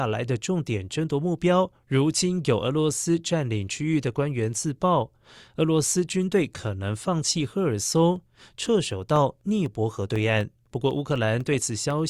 来的重点争夺目标。如今有俄罗斯占领区域的官员自曝，俄罗斯军队可能放弃赫尔松，撤守到涅伯河对岸。不过，乌克兰对此消